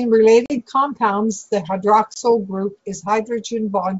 in related compounds, the hydroxyl group is hydrogen bonded